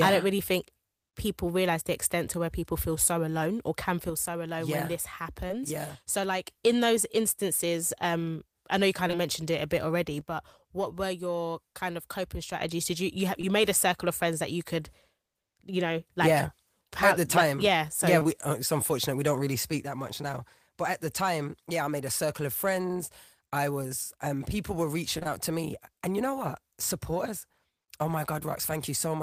I don't really think people realize the extent to where people feel so alone or can feel so alone yeah. when this happens. Yeah. So like in those instances, um, I know you kind of mentioned it a bit already, but what were your kind of coping strategies? Did you you you made a circle of friends that you could, you know, like yeah. How, at the time, yeah, so. yeah, we, oh, it's unfortunate we don't really speak that much now. But at the time, yeah, I made a circle of friends. I was, um, people were reaching out to me, and you know what? Supporters oh my God, Rox, thank you so much. You